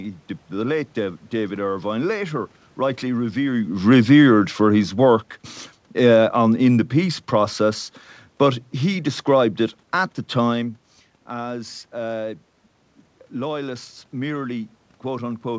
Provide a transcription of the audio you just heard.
the, the late David Ervine, later rightly revered, revered for his work uh, on in the peace process, but he described it at the time as uh, loyalists merely quote unquote